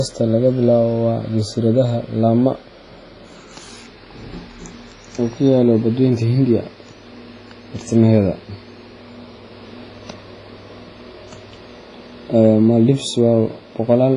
raacista laga bilaabo waa jasiiradaha Lama. , oo ku yaalla badweynta Hindiya bartamaheeda. Maldives waa boqolaal